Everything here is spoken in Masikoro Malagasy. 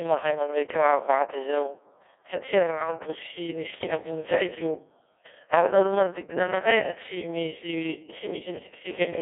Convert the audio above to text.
mahay mamehy kravaty zao, satria raha mbo tsy nisikinako indraiky io. Ary na olo manodidina anakahy aza tsy misy tsy misy misikisiky anio